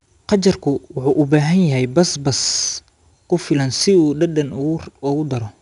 Qajaarku wuxuu u baahan yahay basbaas ku filan si uu dhadhan ugu daro.